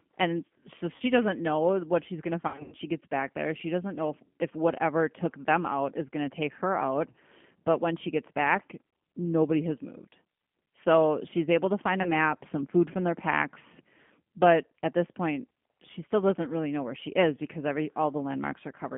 And so she doesn't know what she's going to find when she gets back there. She doesn't know if, if whatever took them out is going to take her out. But when she gets back, nobody has moved. So she's able to find a map, some food from their packs. But at this point, she still doesn't really know where she is because every all the landmarks are covered